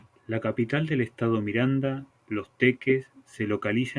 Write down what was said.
La capital del estado Miranda, Los Teques, se localiza